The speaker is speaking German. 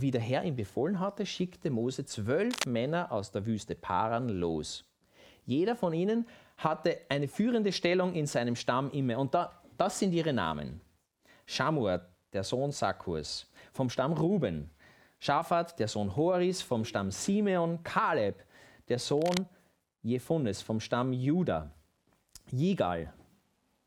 Wie der Herr ihm befohlen hatte, schickte Mose zwölf Männer aus der Wüste Paran los. Jeder von ihnen hatte eine führende Stellung in seinem Stamm immer. Und da, das sind ihre Namen. Schamur, der Sohn Sakurs, vom Stamm Ruben. Schafat, der Sohn Horis, vom Stamm Simeon. Kaleb, der Sohn Jefunnes, vom Stamm Juda. Jigal,